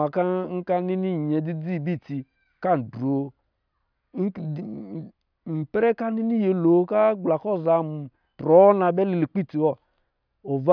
kɔ̄ nkɔ̄ a nini nyɛ dzidzi bɛ itsi ka droo ipɛrɛ kɔ̄ a nini nyɛlo kɔ̄ agbla kɔ̄ aza trɔɔ na abɛ li lukpɛ itsi wɔ va